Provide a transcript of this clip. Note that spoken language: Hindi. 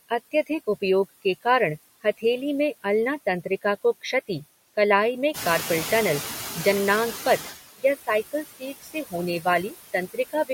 अत्यधिक उपयोग के कारण हथेली में अल्ना तंत्रिका को क्षति, कलाई में कार्पल टनल, जननांग पथ या साइकिल सीट से होने वाली तंत्रिकाविकृति